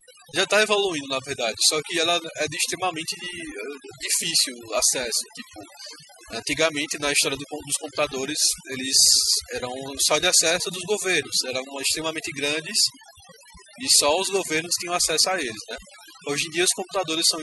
já está evoluindo, na verdade, só que ela é de extremamente de- eh, difícil acesso. Tipo, antigamente, na história do com- dos computadores, eles eram só de acesso dos governos, eram extremamente grandes E só os governos tinham acesso a eles, né? Hoje em dia, os computadores são